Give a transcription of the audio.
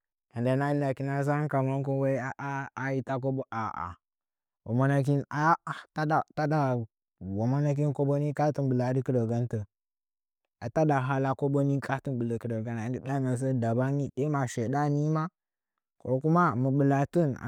a ndakina nzon ka monkin aa ai ta kobo aa mannɚtsu taɗa taɗa ma mwa nakin koba katinka ɓɨladɨ kɨro gɚn te ataɗa halla koboni kaatin ka ɓɨle kɨrɚgɚn ai ndɨɗa ngɚ sɚ daban tema sheɗan nima kokuma mɨ ɓɨlattɨn